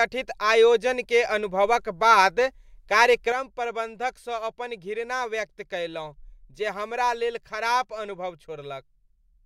सङ्गठित आयोजन के अनुभवक बाद कार्यक्रम प्रबंधकसँ अपन घिरणा व्यक्त कयलहुँ जे हमरा लेल खराप अनुभव छोड़लक।